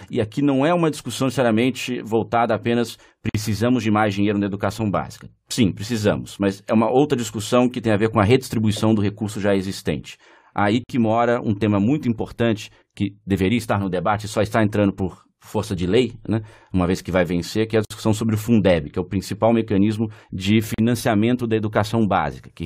E aqui não é uma discussão sinceramente, voltada apenas precisamos de mais dinheiro na educação básica. Sim, precisamos, mas é uma outra discussão que tem a ver com a redistribuição do recurso já existente. Aí que mora um tema muito importante que deveria estar no debate, só está entrando por força de lei, né? uma vez que vai vencer, que é a discussão sobre o Fundeb, que é o principal mecanismo de financiamento da educação básica, que